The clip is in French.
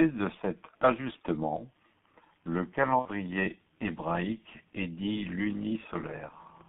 de cet ajustement, le calendrier hébraïque est dit luni-solaire.